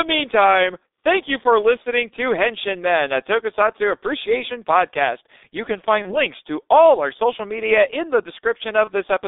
meantime, Thank you for listening to Henshin Men, a Tokusatsu appreciation podcast. You can find links to all our social media in the description of this